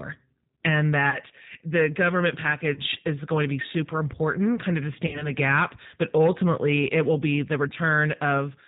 and that the government package is going to be super important, kind of to stand gap. But ultimately, it will be the return of